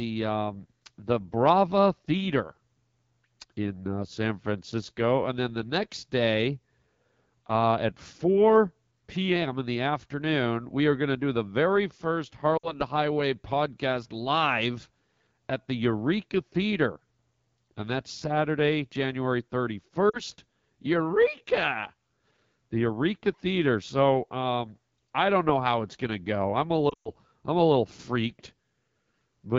the um, the Brava Theater in uh, San Francisco, and then the next day uh, at 4 p.m. in the afternoon. We are going to do the very first Harland Highway podcast live at the Eureka Theater. And that's Saturday, January 31st. Eureka! The Eureka Theater. So um, I don't know how it's going to go. I'm a little I'm a little freaked. But